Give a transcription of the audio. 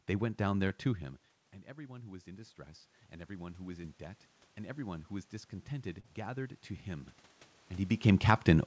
they went down there to him, and everyone who was in distress, and everyone who was in debt, and everyone who was discontented gathered to him, and he became captain